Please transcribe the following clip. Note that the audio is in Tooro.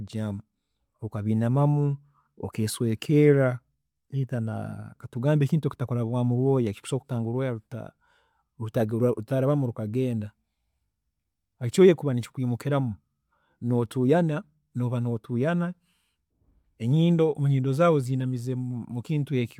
kujyaamu, okabiinamamu, okeesweekeerra either na katugambe nekintu ekitasobola kulabamu lwooya, ekisobola kutanga olwooya lutalabamu rukagenda, ekyooya ekikuba nikikwiimukiramu, notuuyana, nooba nootuyana enyindo, enyindo zaawe oziinamiize mukintu eki